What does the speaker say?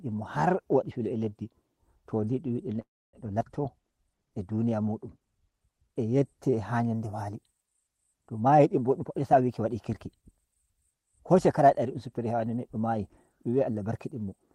mo har o wadi filo a leddi to ni’i dun yidi neddo latoo a duniya mudun a yette ha yande wali to mayi bo don fabbita ta yiki wa di kirki ko shekara dari dun siptori hala wane mayi dun wa ai Allah bar kidin mo